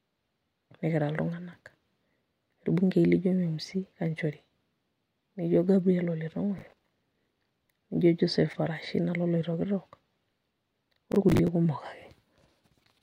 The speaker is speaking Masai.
nikira iltung'anak. Irbunkei lijo Memusi Kanchori, lijo Gabriel Ole Tong'oyo, lijo Joseph Parashina loloitokitok, orkulie kumok ake.